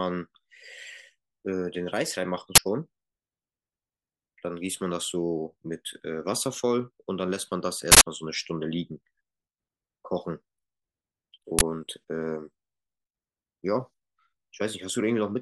man äh, den Reis reinmachen schon. Dann gießt man das so mit äh, Wasser voll und dann lässt man das erstmal so eine Stunde liegen, kochen. Und ähm, ja, ich weiß nicht, hast du irgendwie noch